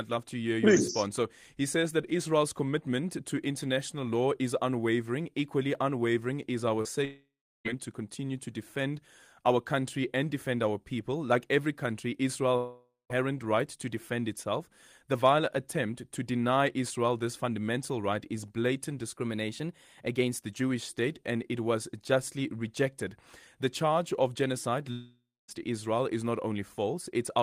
I'd love to hear your Please. response. So he says that Israel's commitment to international law is unwavering. Equally unwavering is our sacred commitment to continue to defend our country and defend our people. Like every country, Israel inherent right to defend itself. The vile attempt to deny Israel this fundamental right is blatant discrimination against the Jewish state, and it was justly rejected. The charge of genocide genocide Israel is not only false, it's